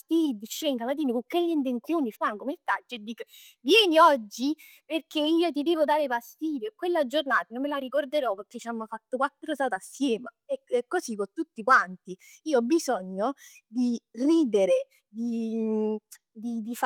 fastidio, sceng 'a matin cu chell'intenzion e dico vieni oggi? Perchè io ti devo dare fastidio e quella giornata io me la ricorerò pecchè c'amma fatt quatt risate assieme e così con tutti quanti. Io ho bisogno di ridere. Di